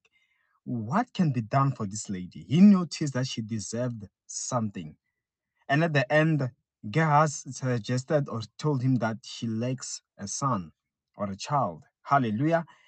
what can be done for this lady? He noticed that she deserved something. And at the end, Gehazi suggested or told him that she lacks a son or a child. Hallelujah.